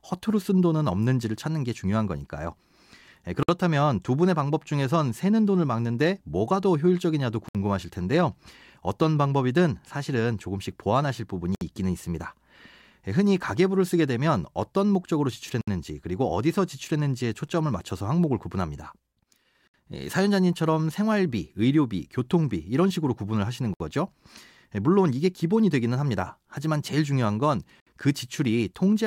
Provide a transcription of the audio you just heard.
허투루 쓴 돈은 없는지를 찾는 게 중요한 거니까요. 예, 그렇다면 두 분의 방법 중에선 새는 돈을 막는데 뭐가 더 효율적이냐도 궁금하실 텐데요. 어떤 방법이든 사실은 조금씩 보완하실 부분이 있기는 있습니다. 예, 흔히 가계부를 쓰게 되면 어떤 목적으로 지출했는지 그리고 어디서 지출했는지에 초점을 맞춰서 항목을 구분합니다. 예, 사연자님처럼 생활비, 의료비, 교통비 이런 식으로 구분을 하시는 거죠. 예, 물론 이게 기본이 되기는 합니다. 하지만 제일 중요한 건 그 지출이 통제할